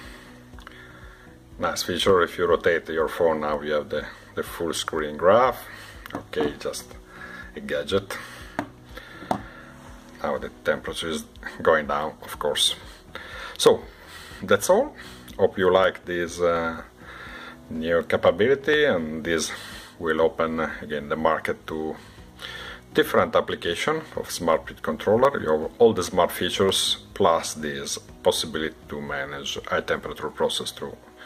Nice feature, if you rotate your phone now you have the, the full screen graph. Okay, just a gadget. Now the temperature is going down, of course. So, that's all. Hope you like this uh, new capability and this will open uh, again the market to different application of smart PID controller. You have all the smart features plus this possibility to manage high temperature process through